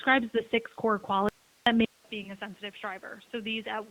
describes the six core qualities that make up being sensitive striver. So these at